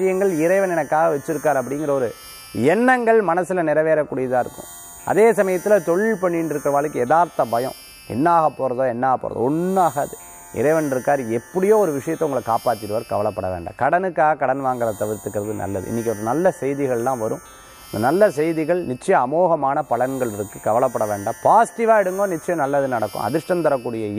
விஷயங்கள் இறைவன் எனக்காக வச்சுருக்கார் அப்படிங்கிற ஒரு எண்ணங்கள் மனசில் நிறைவேறக்கூடியதாக இருக்கும் அதே சமயத்தில் தொழில் பண்ணிட்டு இருக்கிற வாழ்க்கை யதார்த்த பயம் என்னாக போகிறதோ என்ன ஆக போகிறதோ ஒன்றும் ஆகாது இறைவன் இருக்கார் எப்படியோ ஒரு விஷயத்தை உங்களை காப்பாற்றிடுவார் கவலைப்பட வேண்டாம் கடனுக்காக கடன் வாங்குறத தவிர்த்துக்கிறது நல்லது இன்றைக்கி ஒரு நல்ல செய்திகள்லாம் வரும் இந்த நல்ல செய்திகள் நிச்சயம் அமோகமான பலன்கள் இருக்குது கவலைப்பட வேண்டாம் பாசிட்டிவாக எடுங்கோ நிச்சயம் நல்லது நடக்கும் அதிர்ஷ்டம் தரக்கூடிய